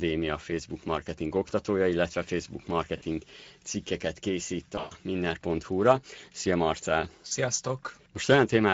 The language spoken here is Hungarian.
Akadémia Facebook marketing oktatója, illetve Facebook marketing cikkeket készít a minner.hu-ra. Szia Marcel! Sziasztok! Most olyan témáról